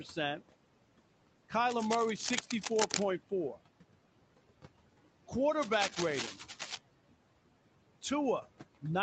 Kyler Murray, 64.4. Quarterback rating, Tua,